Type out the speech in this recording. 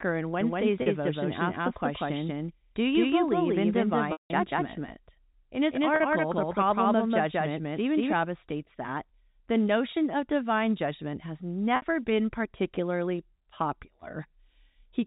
in Wednesday's devotion asked the question Do you believe in divine judgment? In his article, The Problem of Judgment, Stephen Travis states that the notion of divine judgment has never been particularly popular. He